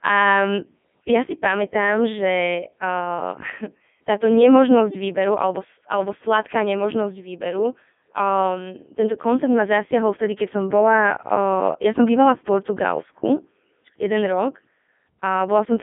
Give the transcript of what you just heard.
A mm, ja si pamätám, že uh, táto nemožnosť výberu alebo, alebo sladká nemožnosť výberu Um, tento koncept ma zasiahol vtedy, keď som bola, uh, ja som bývala v Portugalsku jeden rok a bola som